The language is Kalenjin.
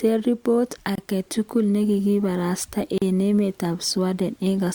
ribot ake tugul ne kigibarasta eng emet ab sweden eng